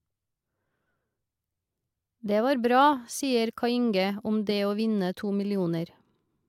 - Det var bra, sier Kai Inge om det å vinne 2 millioner.